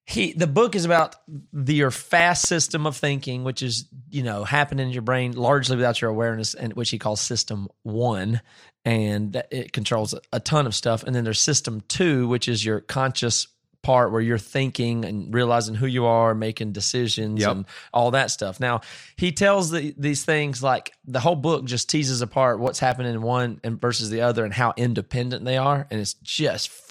he the book is about the, your fast system of thinking, which is you know happening in your brain largely without your awareness, and which he calls System One, and it controls a ton of stuff. And then there's System Two, which is your conscious part where you're thinking and realizing who you are, making decisions, yep. and all that stuff. Now, he tells the, these things like the whole book just teases apart what's happening in one and versus the other, and how independent they are, and it's just